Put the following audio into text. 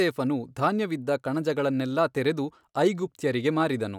ಯೋಸೇಫನು ಧಾನ್ಯವಿದ್ದ ಕಣಜಗಳನ್ನೆಲ್ಲಾ ತೆರೆದು ಐಗುಪ್ತ್ಯರಿಗೆ ಮಾರಿದನು.